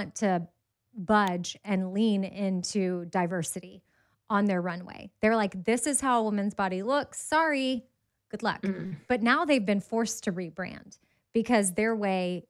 want to budge and lean into diversity on their runway. They're like, this is how a woman's body looks. Sorry, good luck. Mm. But now they've been forced to rebrand because their way,